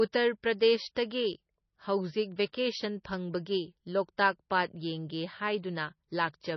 ꯎꯇꯔ ꯄ꯭ꯔꯗꯦꯁꯇꯒꯤ ꯍꯧꯖꯤꯛ ꯚꯦꯀꯦꯁꯟ ꯐꯪꯕꯒꯤ ꯂꯣꯛꯇꯥꯛ ꯄꯥꯠ ꯌꯦꯡꯒꯦ ꯍꯥꯢꯗꯨꯅ ꯂꯥꯛꯆꯕꯅꯤ꯫